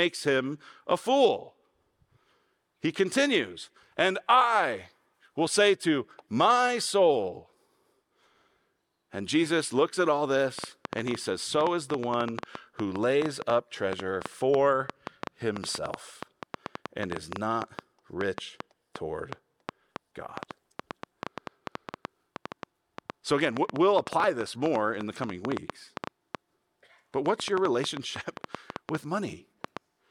makes him a fool. He continues, and I will say to my soul, and Jesus looks at all this and he says, So is the one who lays up treasure for himself and is not rich toward God. So, again, we'll apply this more in the coming weeks. But what's your relationship with money?